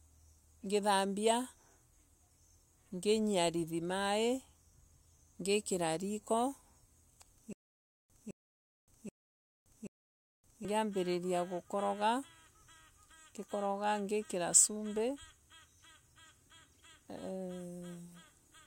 ngithambia. na ngiumithia ngikira niko Ngituika wa gukoraga ngikira sumbi Eeeh